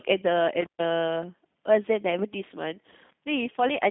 at the at what's that the advertisement then fall it I